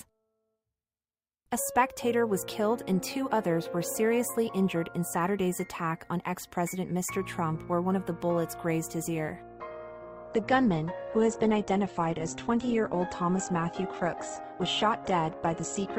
A spectator was killed and two others were seriously injured in Saturday's attack on ex President Mr. Trump, where one of the bullets grazed his ear. The gunman, who has been identified as 20 year old Thomas Matthew Crooks, was shot dead by the Secret